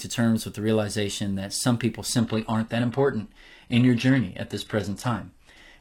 to terms with the realization that some people simply aren't that important in your journey at this present time.